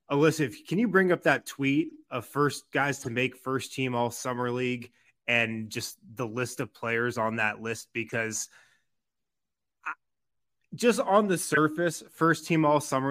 Alyssa, can you bring up that tweet of first guys to make first team all summer league and just the list of players on that list? Because I, just on the surface, first team all summer